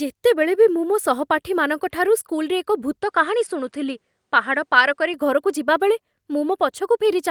ଯେତେବେଳେ ବି ମୁଁ ମୋ ସହପାଠୀମାନଙ୍କ ଠାରୁ ସ୍କୁଲରେ ଏକ ଭୂତ କାହାଣୀ ଶୁଣୁଥିଲି, ପାହାଡ଼ ପାର କରି ଘରକୁ ଯିବାବେଳେ ମୁଁ ମୋ ପଛକୁ ଫେରି